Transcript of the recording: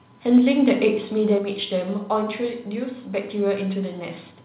handling the eggs may damage them or introduce bacteria into the nest